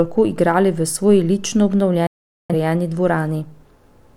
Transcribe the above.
lahko igrali v svoji lično obnovljeni urejeni dvorani.